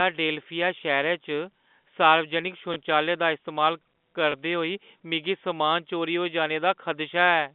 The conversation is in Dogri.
फिलाडेल्फिया शैह्‌रै च सार्वजनक शौचालयें दा इस्तेमाल करदे होई मिगी समान चोरी होई जाने दा खदशा ऐ।